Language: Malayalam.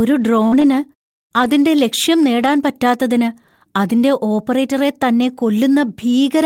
ഒരു ഡ്രോണിന് അതിന്‍റെ ലക്ഷ്യംനേടാന്‍ പറ്റാത്തതിനു അതിന്‍റെ ഓപ്പറേറ്ററെ തന്നെ കൊല്ലുന്ന ഭീകരമായ